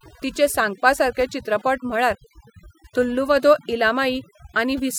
तिचे सांगपासारके चित्रपट म्हळ्यार थुल्लुवधो इलामाई आनी व्हीसल.